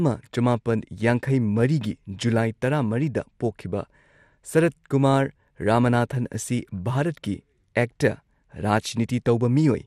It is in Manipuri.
ꯑꯃ ꯆꯃꯥꯄꯟ ꯌꯥꯡꯈꯩ ꯃꯔꯤꯒꯤ ꯖꯨꯂꯥꯏ ꯇꯔꯥꯃꯔꯤꯗ ꯄꯣꯛꯈꯤꯕ ꯁꯔꯊꯀꯨꯃꯥꯔ ꯔꯃꯅꯥꯊꯟ ꯑꯁꯤ ꯚꯥꯔꯠꯀꯤ ꯑꯦꯛꯇꯔ, ꯔꯥꯖꯅꯤꯇꯤ ꯇꯧꯕ ꯃꯤꯑꯣꯏ,